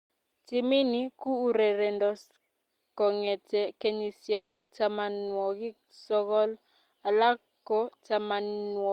Timini ko urerendos kongete kenyisiek tamanwogik sogol, alak ko tamanwogik